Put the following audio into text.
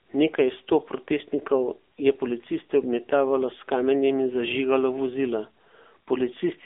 Nekaj sto protestnikov je policiste obmetavalo s kamenjem in zažigalo vozila, policisti